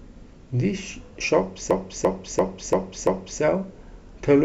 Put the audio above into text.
this shop sells Telur